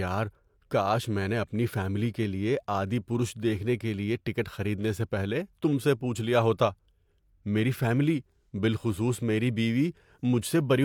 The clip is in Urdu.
یار! کاش میں نے اپنی فیملی کے لیے "آدی پرش" دیکھنے کے لیے ٹکٹ خریدنے سے پہلے تم سے پوچھ لیا ہوتا۔ میری فیملی، بالخصوص میری بیوی مجھ سے بری